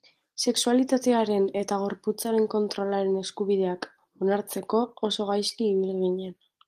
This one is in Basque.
Sexualitatearen eta gorputzaren kontrolaren eskubideak onartzeko oso gaizki ibili ginen.